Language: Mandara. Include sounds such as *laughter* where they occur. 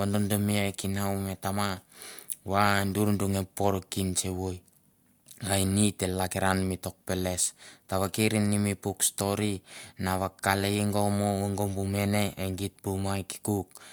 vododome e kinau ma e tamau va dur dur nga por kinse voi. A ini ite lakiran mi tok peles. Tovaker ne mi puk stori na vakalia go mo e go bu mene, *unintelligible* bu mai kokou